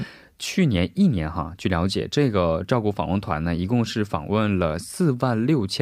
去年一年哈，据了解，这个照顾访问团呢，一共是访问了四万六千